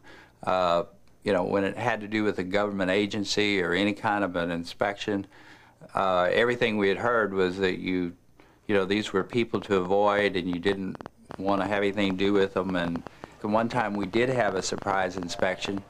uh, you know, when it had to do with a government agency or any kind of an inspection, uh, everything we had heard was that you, you know, these were people to avoid and you didn't want to have anything to do with them. And one time we did have a surprise inspection,